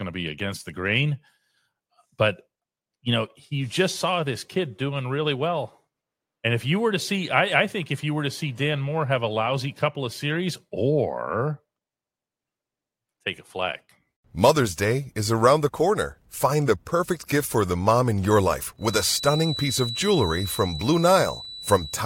to be against the grain. But, you know, you just saw this kid doing really well. And if you were to see, I, I think if you were to see Dan Moore have a lousy couple of series or take a flag. Mother's Day is around the corner. Find the perfect gift for the mom in your life with a stunning piece of jewelry from Blue Nile. From